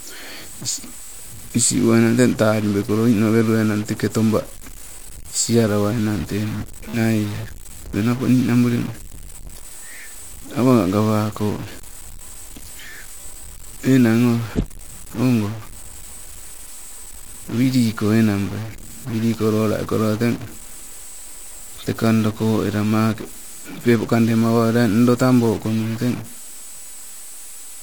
Isiowainang teng talibekolo ni no welu eanang teke toba sialawainang te nai eai. Napo ninabuling awaga gawako, enang o ogo wiliko enang beai, wiliko lola ekolo teng, teka ndoo ko ela maake peepo kande mo ela awa owela eng ndoo tambo konui teng